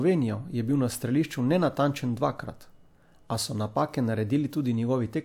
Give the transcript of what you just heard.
Slovenijo, je bil na strelišču nenatančen dvakrat, a so napake naredili tudi njegovi